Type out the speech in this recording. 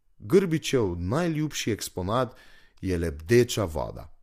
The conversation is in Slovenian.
Grbičev najljubši eksponat je lebdeča voda.